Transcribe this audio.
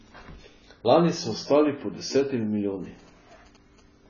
Lani so ostali pod desetimi milijoni.